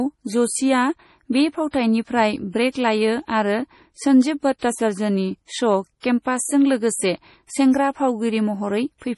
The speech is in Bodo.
ज'शीआ बे फावथाइनिफ्राय ब्रेक लायो आरो सन्जीव भट्टाचार्यनि श' केम्पासजों लोगोसे सेंग्रा फावगिरि महरै